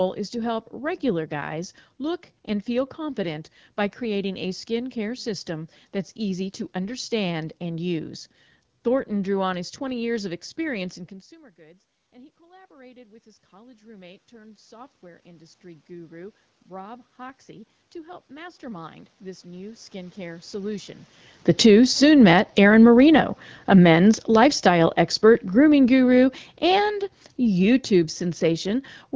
is to help regular guys look and feel confident by creating a skincare system that's easy to understand and use. Thornton drew on his 20 years of experience in consumer goods, and he collaborated with his college roommate turned software industry guru, Rob Hoxie, to help mastermind this new skincare solution. The two soon met Aaron Marino, a men's lifestyle expert, grooming guru, and YouTube sensation